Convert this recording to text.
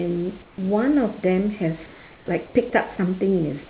and one of them has like picked up something in its